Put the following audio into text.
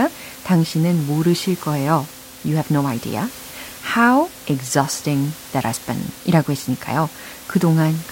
당신은 모르실 거예요. You have no idea. How exhausting that has been 이라고 했으니까요. 그동안